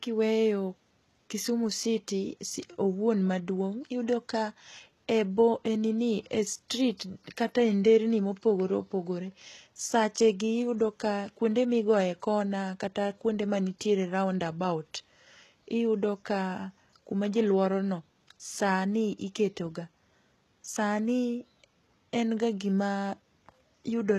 kiweyo Kisumu City owuon maduong', iyudo ka e e nini e street kata e nderni mopogore opogore. Sache gi iyudo ka kuonde migoe corner kata kuonde manitiere roundabout iyudo ka kuma jiluoro no, sani iketoga. Sani en ga gima yudore